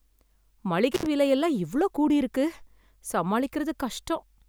மளிகை விலை எல்லாம் இவ்ளோ கூடி இருக்கு.... சமாளிக்கிறது கஷ்டம்.